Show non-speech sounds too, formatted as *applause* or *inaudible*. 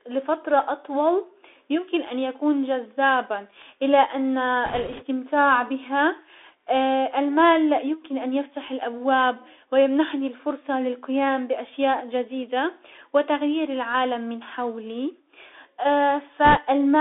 لفترة اطول يمكن ان يكون جذابا الى ان الاستمتاع بها *hesitation* المال يمكن ان يفتح الابواب ويمنحني الفرصة للقيام باشياء جديدة وتغيير العالم من حولي، *hesitation* فالمال